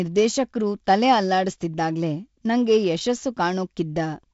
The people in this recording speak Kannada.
ನಿರ್ದೇಶಕ್ರು ತಲೆ ಅಲ್ಲಾಡಿಸ್ತಿದ್ಹಾಗೇ ನಂಗೆ ಯಶಸ್ಸು ಕಾಣೋಕಿದ್ದ